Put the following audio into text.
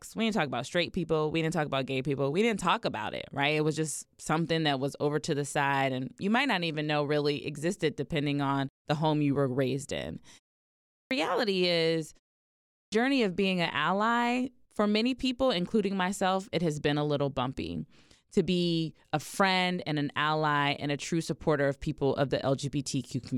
We didn't talk about straight people, we didn't talk about gay people. We didn't talk about it, right? It was just something that was over to the side and you might not even know really existed depending on the home you were raised in. reality is, journey of being an ally, for many people, including myself, it has been a little bumpy to be a friend and an ally and a true supporter of people of the LGBTQ